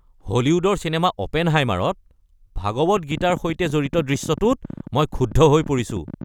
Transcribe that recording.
হলিউডৰ চিনেমা "অপেনহাইমাৰ"ত ভাগৱত গীতাৰ সৈতে জড়িত দৃশ্যটোত মই ক্ষুব্ধ হৈ পৰিছো।